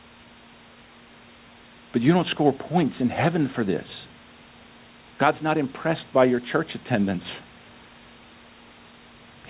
But you don't score points in heaven for this. God's not impressed by your church attendance.